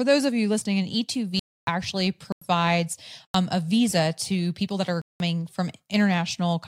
those of you listening, an E2 visa actually provides um, a visa to people that are coming from international